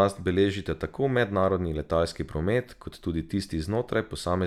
rast beležita tako mednarodni letalski promet kot tudi tisti znotraj posameznih